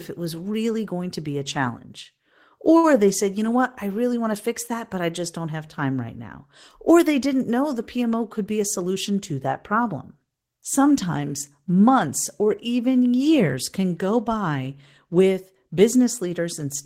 if it was really going to be a challenge. Or they said, you know what, I really want to fix that, but I just don't have time right now. Or they didn't know the PMO could be a solution to that problem. Sometimes months or even years can go by with business leaders and